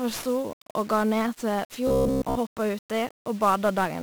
så å gå ned til fjorden og hoppe uti og bade dagen